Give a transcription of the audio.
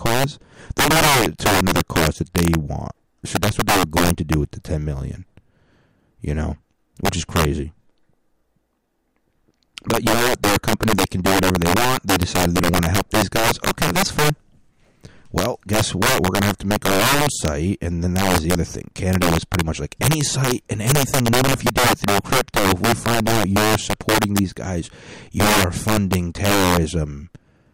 cause they'll donate it to another cause that they want so that's what they were going to do with the 10 million you know, which is crazy. But you know what? They're a company. They can do whatever they want. They decided they don't want to help these guys. Okay, that's fine. Well, guess what? We're going to have to make our own site. And then that was the other thing. Canada was pretty much like any site and anything. And even if you do it through crypto, if we find out you're supporting these guys, you are funding terrorism.